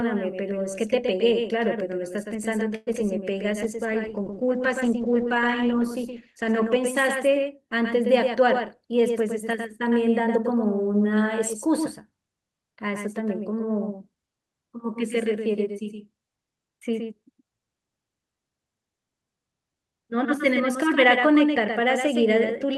perdóname, pero es que te pegué, claro, pero no estás pensando que si me pegas es ay, con culpa, sin culpa, ay, no, sí, o sea, no pensaste antes de actuar y después estás también dando como una excusa, a eso también como, como que se refiere, sí, sí, no, nos tenemos que volver a conectar para seguir a- tu